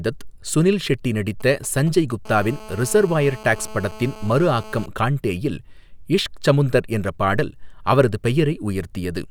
தத், சுனில் ஷெட்டி நடித்த சஞ்சய் குப்தாவின் Reservoir Dogs படத்தின் மறு ஆக்கம் கான்டேயில் இஷ்க் சமுந்தர் என்ற பாடல் அவரது பெயரை உயர்த்தியது.